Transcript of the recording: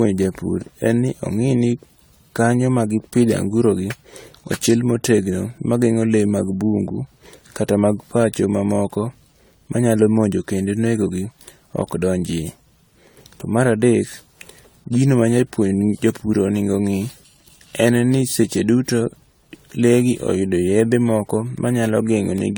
puonjo japur en ni ongi'ni kanyo ma gipithoe angurogi ochiel motegno magengo' lee mag bungu kata mag pach mamoko manyalo monjo kendo negogi okdonjie, To maradek gino manyalo puonjo japuro onigo ongi' en ni seche duto legi oyud yethe moko manyalo gengo'negi